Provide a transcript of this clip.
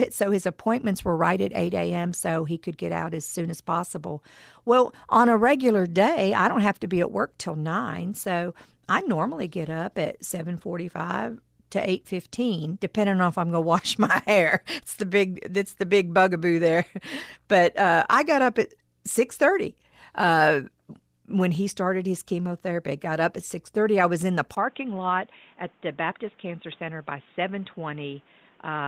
it. So his appointments were right at 8 a.m. so he could get out as soon as possible. Well, on a regular day, I don't have to be at work till 9. So I normally get up at 7:45 to 8:15 depending on if I'm going to wash my hair. It's the big that's the big bugaboo there. But uh, I got up at 6:30. Uh, when he started his chemotherapy, I got up at 6:30. I was in the parking lot at the Baptist Cancer Center by 7:20, um,